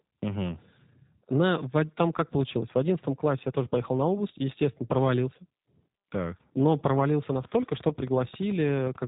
Угу. На, в, там как получилось? В 11 классе я тоже поехал на область, естественно, провалился. Так. Но провалился настолько, что пригласили, как